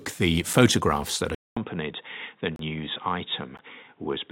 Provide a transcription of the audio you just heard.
the photographs that accompanied the news item was